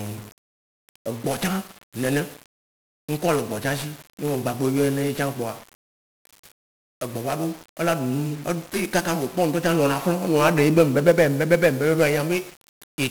nuŋ. Égbɔ tsà, nene. Ŋ'kɔ le gbɔ tsã shi. Ne o gbagbe yonè etsã kpoa, egbɔ va ɖo. E la ɖunu. Eyi kaka be kpɔm koa, eyi kaka be kpɔm ŋtɔtsa, e nɔna xlɔ, e nɔna ɖe be ŋ bebebe ŋ bebebe ŋ bebebe nya be ye